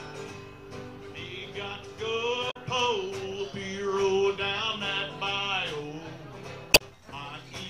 oh. Me got to go. Pull bureau down that bio. Oh. My